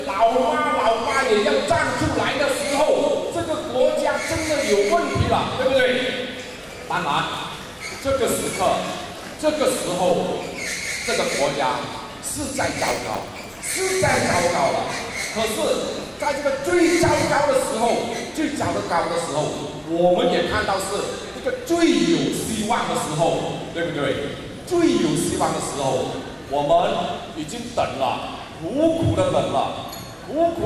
老妈老爸也要站出来的时候，这个国家真的有问题了，对不对？当然，这个时刻，这个时候，这个国家是在糟糕，是在糟糕了。可是，在这个最糟糕的时候，最糟的的时候，我们也看到是。”最有希望的时候，对不对？最有希望的时候，我们已经等了苦苦的等了，苦苦